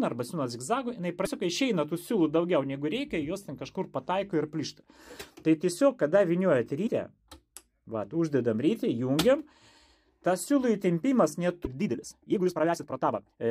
arba siūna zigzagų, jinai prasisuka, išeina tų siūlų daugiau negu reikia, jos ten kažkur pataiko ir plyšta. Tai tiesiog, kada viniuojat rytę, va, uždedam rytę, jungiam, tas siūlų įtempimas neturi būti didelis. Jeigu jūs pravesit pro tavą e,